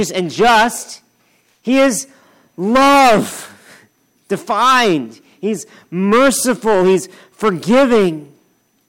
and just, He is love defined, He's merciful, He's forgiving.